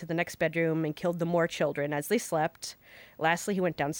to the next bedroom and killed the more children as they slept. Lastly, he went